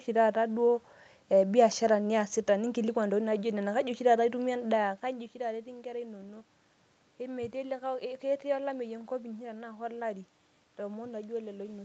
oshi taata duoo biashara niasita. ninkilikwan ntokitin naijo nena . kaji oshi taata itumie endaa, kaji oshi taata etii nkera inonok ,imetii likae ,ketii olameyu enkop inyi? tenaa kolari? ilomon laijo lelo